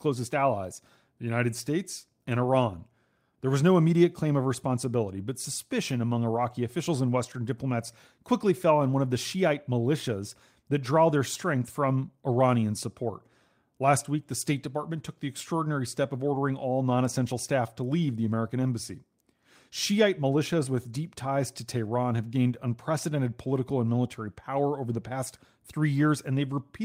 closest allies, the United States and Iran. There was no immediate claim of responsibility, but suspicion among Iraqi officials and Western diplomats quickly fell on one of the Shiite militias that draw their strength from Iranian support. Last week, the State Department took the extraordinary step of ordering all non essential staff to leave the American embassy. Shiite militias with deep ties to Tehran have gained unprecedented political and military power over the past three years, and they've repeatedly